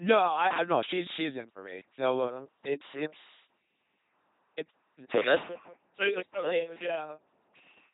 No, I, I no. She's she's in for me though. Uh, oh, it's it's it's. So Annette's in. So, That's what you're okay, saying. Yeah.